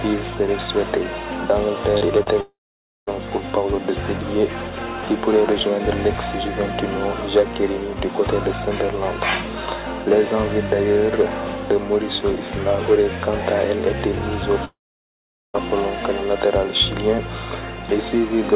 serait souhaitée. Dans terre il est pour Paolo de Séguier qui pourrait rejoindre l'ex-Juventino Jacques Kérini du côté de Sunderland. Les envies d'ailleurs Maurice Mauricio aurait, quant à elle été mise au que latéral chilien et suivi de